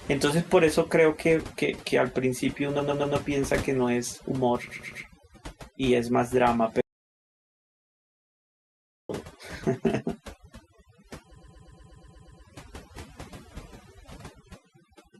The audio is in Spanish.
Entonces, por eso creo que, que, que al principio uno piensa que no es humor y es más drama, todo.